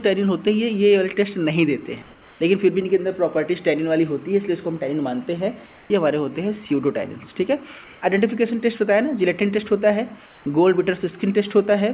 tannin होते हैं ये ये वाले टेस्ट नहीं देते हैं लेकिन फिर भी इनके अंदर प्रॉपर्टीज टैनिन वाली होती है इसलिए इसको हम टैनिन मानते हैं ये हमारे होते हैं सीडो टैनिन्स ठीक है आइडेंटिफिकेशन टेस्ट बताया ना जिलेटिन टेस्ट होता है गोल्ड बिटर्स स्किन टेस्ट होता है